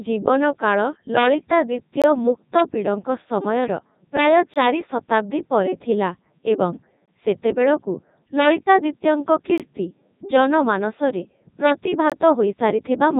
ଜୀବନ କାଳ ଲଲିତାଦିତ୍ୟ ମୁକ୍ତପିଡ଼ଙ୍କ ସମୟର ପ୍ରାୟ ଚାରି ଶତାବ୍ଦୀ ପରେ ଥିଲା, ଏବଂ ସେତେବେଳକୁ ଲଳିତାଦିତ୍ୟଙ୍କ କୀର୍ତ୍ତି ଜନମାନସରେ ପ୍ରତିଭାତ ହୋଇସାରିଥିବା